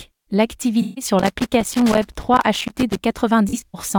l'activité sur l'application Web3 a chuté de 90%,